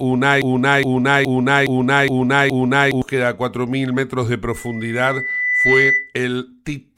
un búsqueda a 4.000 metros de profundidad fue el